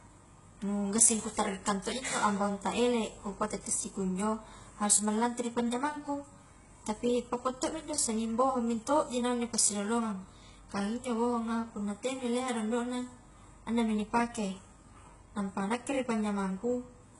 Nu ambaung ta ele kukua tette sikunjo harusma lante ri panjamangku tapi pakua tommi injo sanging bohong minto ji naung nipassilalongang kah injo bohonga punna teaimi leha dondona annemi nipake, nampa nakke ri panjamangku